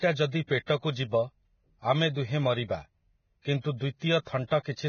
ଯଦି ପେଟକୁ ଯିବ, ଆମେ ଦୁହେଁ ମରିବା, କିନ୍ତୁ ଦ୍ୱିତୀୟ ଥଣ୍ଟ କିଛି